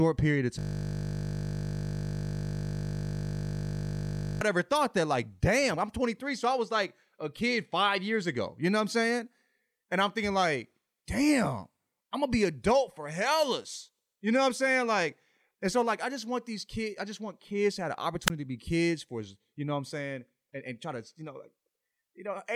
short period of I'd ever thought that like, damn, I'm 23, so I was like a kid five years ago. You know what I'm saying? And I'm thinking like, damn, I'm gonna be adult for hellas. You know what I'm saying? Like, and so like I just want these kids, I just want kids to have an opportunity to be kids for you know what I'm saying, and, and try to, you know, like, you know,